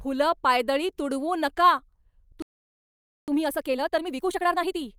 फुलं पायदळी तुडवू नका! तुम्ही असं केलंत तर मी विकू शकणार नाही ती!